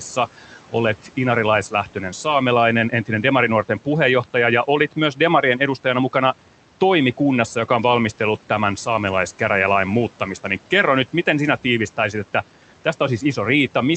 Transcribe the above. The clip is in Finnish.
Olet inarilaislähtöinen saamelainen, entinen demarinuorten puheenjohtaja ja olit myös demarien edustajana mukana toimikunnassa, joka on valmistellut tämän saamelaiskäräjälain muuttamista. Niin kerro nyt, miten sinä tiivistäisit, että tästä on siis iso riita, mistä